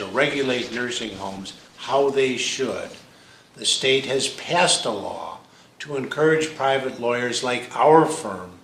regulate nursing homes how they should, the state has passed a law to encourage private lawyers like our firm